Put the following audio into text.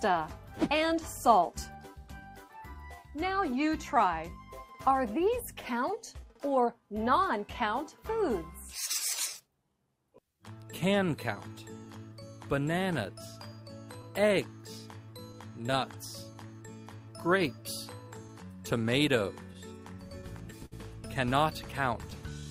and salt. Now you try. Are these count or non-count foods? Can count. Bananas. Eggs nuts, grapes, tomatoes, cannot count,